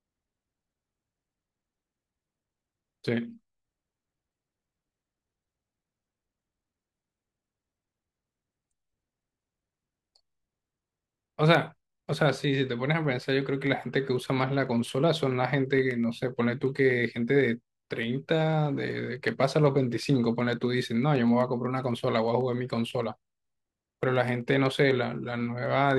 sí. O sea, o sea, sí, si te pones a pensar, yo creo que la gente que usa más la consola son la gente que, no sé, pone tú que gente de 30 de, de que pasa los veinticinco pone tú dicen, no, yo me voy a comprar una consola, voy a jugar mi consola. Pero la gente, no sé, la, la nueva,